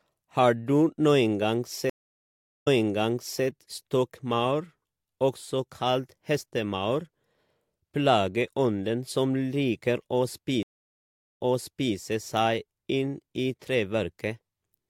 Har du noen gang sett stokkmaur, også kalt hestemaur, plageånden som liker å spise seg inn i treverket?